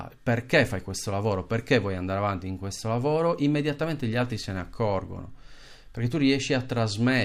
perché fai questo lavoro, perché vuoi andare avanti in questo lavoro, immediatamente gli altri se ne accorgono, perché tu riesci a trasmetterlo